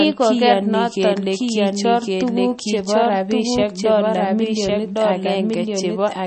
Nekokiker noton kiyoni kele kichor tuguk chebo rapishek dola millionit